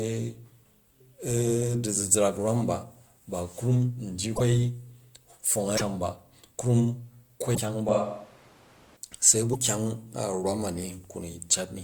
dizizrak rwam ba, ba krum nji kwai pfong ansham ba, kum kwoi kyang ba se bu nkyang a rwam ani ku ni cat ni,